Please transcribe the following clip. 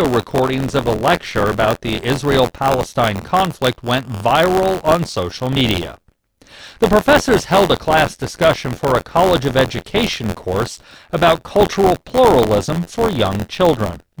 recordings of a lecture about the Israel Palestine conflict went viral on social media. The professors held a class discussion for a College of Education course about cultural pluralism for young children.